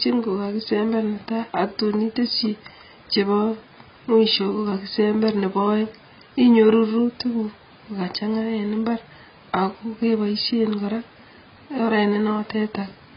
kokakisember netai ak tuun iteshi chebo mwisho kokakisember nebo aeng inyoru rurutikuk kokachanga eng imbar ako kepoishen kora oret nenotetake